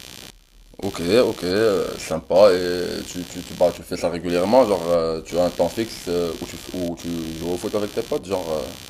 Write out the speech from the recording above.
Ok, ok, euh, sympa. Et tu, tu, tu, bah, tu fais ça régulièrement, genre euh, tu as un temps fixe euh, où tu, f- où tu joues au foot avec tes potes, genre euh,